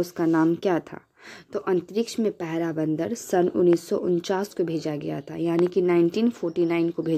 उसका नाम क्या था तो अंतरिक्ष में पहला बंदर सन उन्नीस को भेजा गया था यानी कि 1949 को